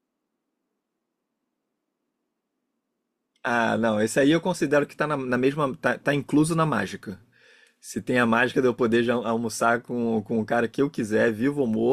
Ah, não, esse aí eu considero que tá na, na mesma. Tá, tá incluso na mágica. Se tem a mágica de eu poder já almoçar com, com o cara que eu quiser, vivo ou